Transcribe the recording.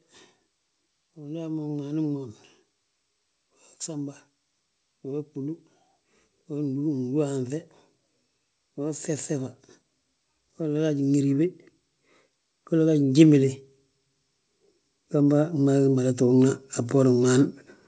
ndu uyaa mo gmaani gmoon, gamba, uyaa gbúlu, gdúhaanŧe, uyaa sesefa, wolla gaaj uŋiribe, golla gaaj unjimbile, gembe gmaa gi mada tuugna a bboorin gmaan